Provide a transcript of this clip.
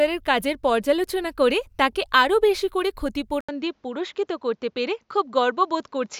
কাজের পর্যালোচনা করে তাঁকে আরও বেশি করে ক্ষতিপূরণ দিয়ে পুরস্কৃত করতে পেরে খুব গর্ব বোধ